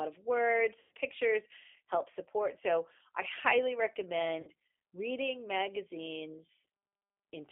of words. pictures help support. So I highly recommend reading magazines in